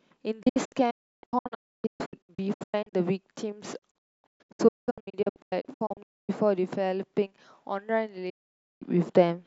in these scam the con artists would befriend the victims on social media platforms before developing online relationship with them